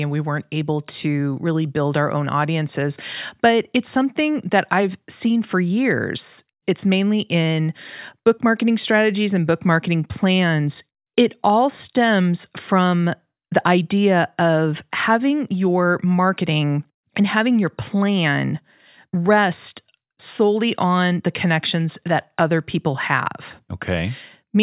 and we weren't able to really build our own audiences. But it's something that I've seen for years. It's mainly in book marketing strategies and book marketing plans. It all stems from the idea of having your marketing and having your plan rest solely on the connections that other people have. Okay.